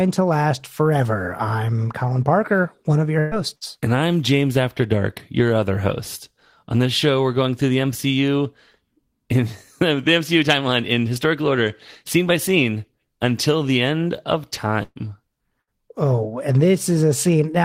to last forever. I'm Colin Parker, one of your hosts. And I'm James After Dark, your other host. On this show, we're going through the MCU in the MCU timeline in historical order, scene by scene, until the end of time. Oh, and this is a scene.